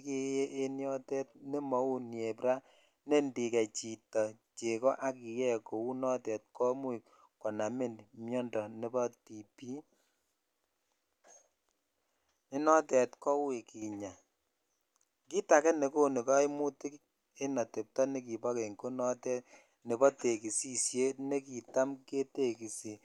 chekeke en yoteet che mau chueb raa ne indikei chto cheko ak iyee kou noton konamin miondoo nebo tp ne noten kou kinyaa kit ake nekonu kaimutik en atepto nekibo keny ko notet nebo tekisishet nekitam ketekisi